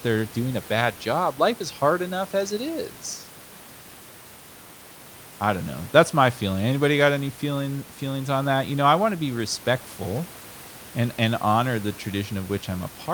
they're doing a bad job. Life is hard enough as it is. I don't know. That's my feeling. Anybody got any feeling feelings on that? You know, I want to be respectful and and honor the tradition of which I'm a part